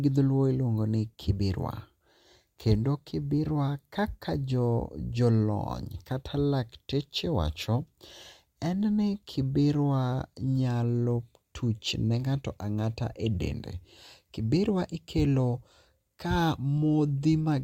gi dholuo iluongo ni kibirwa. Kendo kibirwa kaka jolony kata lakteche wacho en ni kibirwa nyalo tuch ne ng'ato ang'ata e dende. Kibirwa ikelo ka modhi mag